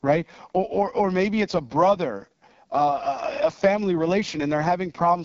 right? Or, or, or maybe it's a brother, uh, uh a family relation, and they're having problems